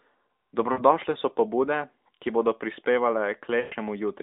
Dobrodošle so pobude, ki bodo prispevale k lepšemu jutri.